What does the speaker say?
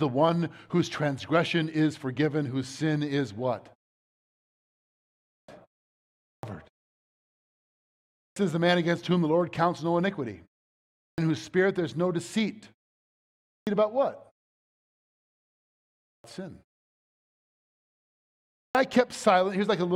the one whose transgression is forgiven, whose sin is what? Covered. is the man against whom the Lord counts no iniquity, in whose spirit there's no deceit. Deceit about what? About sin. I kept silent, here's like a